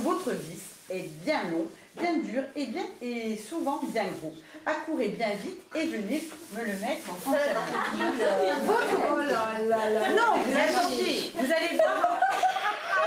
votre vis est bien long, bien dur et, bien, et souvent bien gros. Accourez bien vite et venez me le mettre en face. Euh, votre... Oh là là là Non,